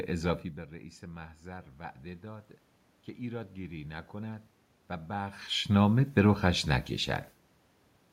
اضافی به رئیس محضر وعده داد که ایرادگیری نکند و بخشنامه به رخش نکشد